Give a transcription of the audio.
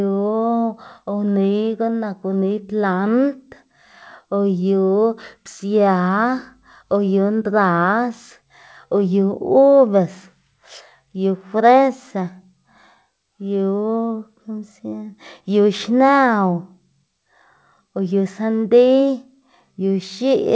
yu uniy guꞌn nak uniy plant, o yu psia o yu ndras, o yu ubas, yu fresa, yu yu xnëw o yu sandiy, yu x̱iꞌdz,